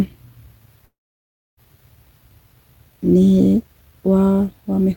nĩ